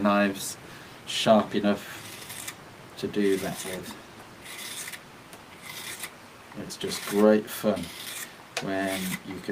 knives sharp enough to do that with. It's just great fun when you can